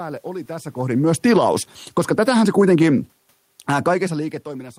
oli tässä kohdin myös tilaus, koska tätähän se kuitenkin kaikessa liiketoiminnassa,